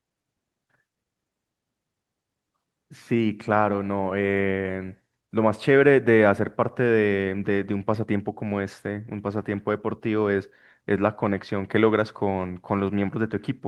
Sí, claro, no. eh, lo más chévere de hacer parte de, de- de un pasatiempo como este, un pasatiempo deportivo, es, es la conexión que logras con, con los miembros de tu equipo.